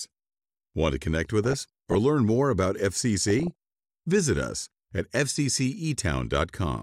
Want to connect with us or learn more about FCC? Visit us at FCCEtown.com.